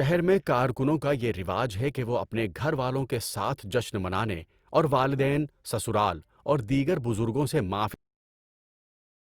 شہر میں کارکنوں کا یہ رواج ہے کہ وہ اپنے گھر والوں کے ساتھ جشن منانے اور والدین، سسرال اور دیگر بزرگوں سے معافی اپنے